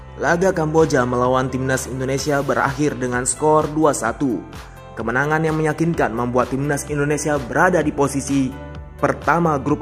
Laga Kamboja melawan Timnas Indonesia berakhir dengan skor 2-1 Kemenangan yang meyakinkan membuat timnas Indonesia berada di posisi pertama grup